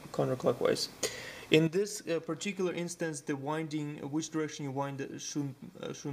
counterclockwise in this uh, particular instance the winding uh, which direction you wind uh, shouldn't shouldn't